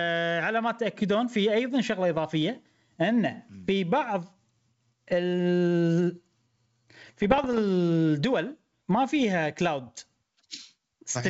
آه على ما تاكدون في ايضا شغله اضافيه انه في بعض ال... في بعض الدول ما فيها كلاود